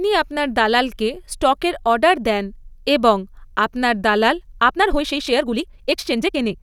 আপনার দালালকে স্টকের অর্ডার দেন এবং আপনার দালাল আপনার হয়ে সেই শেয়ারগুলি এক্সচেঞ্জে কেনে।